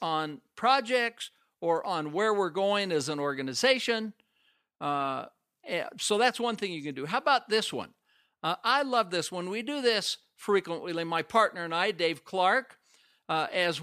on projects or on where we're going as an organization. Uh, eh, so, that's one thing you can do. How about this one? Uh, I love this one. We do this frequently. My partner and I, Dave Clark, uh, as